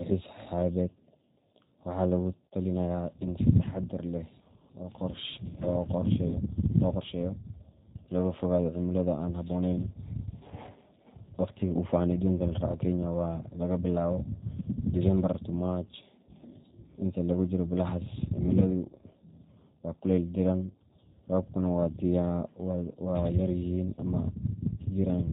dalxiis xeebeed, waxaa lagu talinayaa in si taxaddar leh loo qorsheeyo si looga fogaado cimilada aan habboonayn. Waqtiga ugu fiican ee doonta lagu raaco Kenya waa laga bilaabo December to March. Inta lagu jiro bilahaas, cimiladu waa kulayl diiran, roobabkuna waa yar yihiin ama ma jiraan